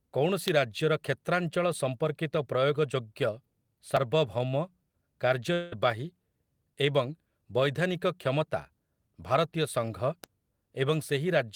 କୌଣସି ରାଜ୍ୟର କ୍ଷେତ୍ରାଞ୍ଚଳ ସମ୍ପର୍କିତ ପ୍ରୟୋଗଯୋଗ୍ୟ ସାର୍ବଭୌମ କାର୍ଯ୍ୟନିର୍ବାହୀ ଏବଂ ବୈଧାନିକ କ୍ଷମତା ଭାରତୀୟ ସଂଘ ଏବଂ ସେହି ରାଜ୍ୟ